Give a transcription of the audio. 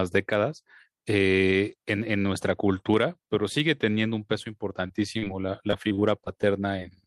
décadas, eh, en, nuestra cultura, pero sigue teniendo un peso importantísimo la, figura paterna en,